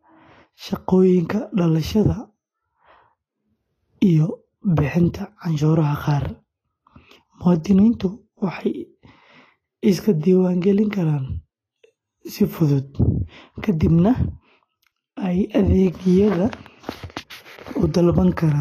shahaadooyinka dhalashada, iyo bixinta canshuuraha qaar. Muwaadiniintu waxay iska diiwaangelin karaan si fudud, ka dibna ay adeegyada u dalban karaan